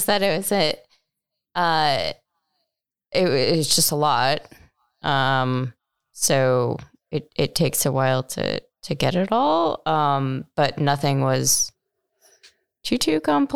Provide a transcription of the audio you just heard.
that it was uh, it. Uh, it, was just a lot. Um, so it it takes a while to to get it all. Um, but nothing was too too complex,